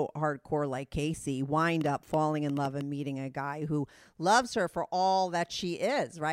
hardcore like Casey wind up falling in love and meeting a guy who loves her for all that she is, right?